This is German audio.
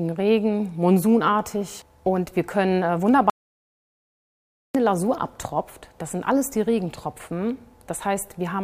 Regen, monsunartig. Und wir können äh, wunderbar Lasur abtropft. Das sind alles die Regentropfen. Das heißt, wir haben